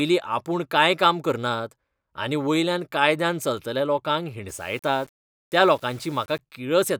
पयलीं आपूण कांय काम करनात, आनी वयल्यान कायद्यान चलतल्या लोकांक हिणसायतात त्या लोकांची म्हाका किळस येता.